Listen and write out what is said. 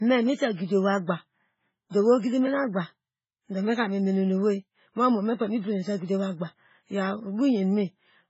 memeta gidiowo agba dowei ogidime agba do meka me mene newei ma mo mekpei nubedene tagidi agba oyoboyen me